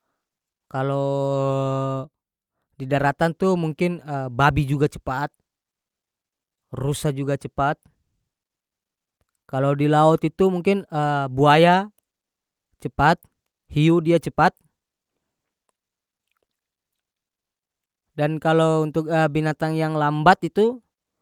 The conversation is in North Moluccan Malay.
kalo di daratan tu mungkin babi juga cepat rusa juga cepat kalo di laut itu mungkin buaya cepat hiu dia cepat dan kalo untuk binatang yang lambat itu